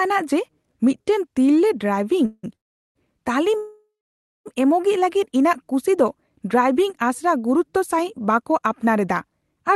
ᱟᱱᱟᱜ ᱡᱮ ᱢᱤᱫᱴᱟᱝ ᱛᱤᱨᱞᱟᱹ ᱰᱨᱟᱭᱵᱷᱤᱝ ᱛᱟᱹᱞᱤᱢ ᱮᱢᱚᱜᱤᱡ ᱞᱟᱹᱜᱤᱫ ᱤᱧᱟᱹᱜ ᱠᱩᱥᱤ ᱫᱚ ᱰᱨᱟᱭᱵᱷᱤᱝ ᱟᱥᱲᱟ ᱜᱩᱨᱩᱛᱛᱚ ᱥᱟᱹᱦᱤᱡ ᱵᱟᱠᱚ ᱟᱯᱱᱟᱨ ᱮᱫᱟ ᱟᱨ